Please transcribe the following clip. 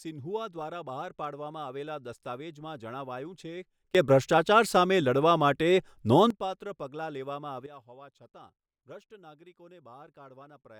Xinhua દ્વારા બહાર પાડવામાં આવેલા દસ્તાવેજમાં જણાવાયું છે કે ભ્રષ્ટાચાર સામે લડવા માટે 'નોંધપાત્ર' પગલાં લેવામાં આવ્યા હોવા છતાં, ભ્રષ્ટ નાગરિકોને બહાર કાઢવાના